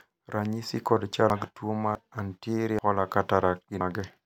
ranyisi kod chal mag tuo mar Anterior polar cataract gin mage?